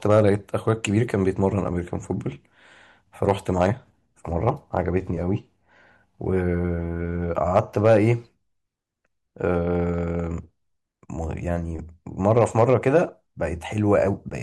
بقى لقيت اخويا الكبير كان بيتمرن امريكان فوتبول فروحت معاه في مره عجبتني قوي وقعدت بقى ايه آه م- يعني مره في مره كده بقت حلوه قوي بقت